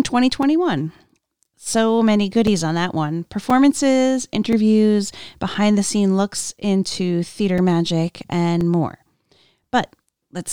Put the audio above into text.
2021. So many goodies on that one performances, interviews, behind the scene looks into theater magic, and more. But